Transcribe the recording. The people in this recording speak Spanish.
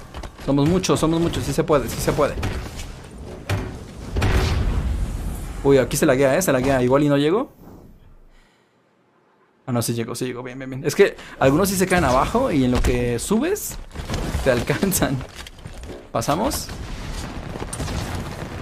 Somos muchos, somos muchos. Sí se puede, sí se puede. Uy, aquí se la laguea, ¿eh? Se la guía Igual y no llego. Ah, no, sí llegó, sí llegó. Bien, bien, bien. Es que algunos sí se caen abajo y en lo que subes te alcanzan. Pasamos.